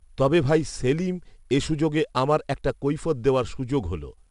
তবে ভাই সেলিম এ সুযোগে আমার একটা কৈফিয়ত দেওয়ার সুযোগ হলো